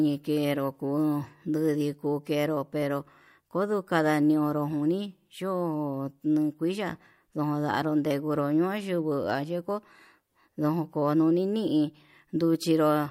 kenro kuu ndudi kuu kenro, kondo kanda niuro kuu ni yo'ó nikuiya ndondanguro yenguru ñoi yunguu ayengu ndokono nini nduchinro